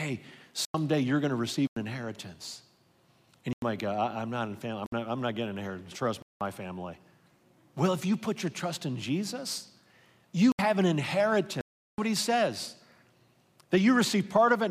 hey, someday you're going to receive inheritance. And might go, I, am not in family. I'm not, I'm not getting an inheritance. Trust my family. Well, if you put your trust in Jesus, you have an inheritance. what he says. That you receive part of it